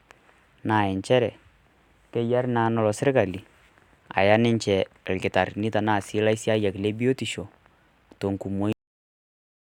keyiari naa neya serkali irkitarini le biotisho tenkumoi